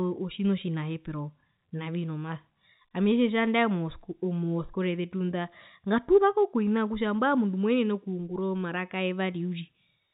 otjina otjinahepero navi nomasa ami etjetja andae moskole mozoskole zetu nda ngatuzeko kovina vyokutja mbwae omundu mwenene okungura omaraka yevari uriri